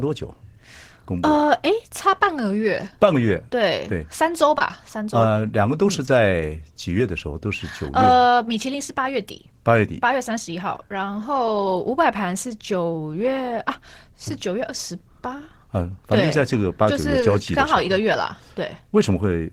多久？呃，哎，差半个月，半个月，对对，三周吧，三周。呃，两个都是在几月的时候，都是九月。呃，米其林是八月底，八月底，八月三十一号，然后五百盘是九月啊，是九月二十八。嗯，反正在这个八九月交集，刚好一个月了。对，为什么会？